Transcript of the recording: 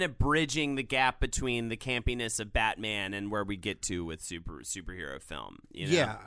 of bridging the gap between the campiness of Batman and where we get to with super superhero film. You know? Yeah,